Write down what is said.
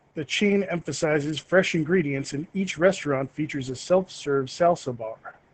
The chain emphasizes fresh ingredients, and each restaurant features a self-serve salsa bar.